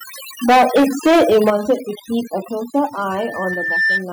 but it's said it wanted to keep a closer eye on the bottom